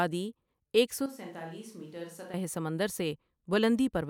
آبادی ایک سو ستالیس میٹر سطح سمندر سے بلندی پر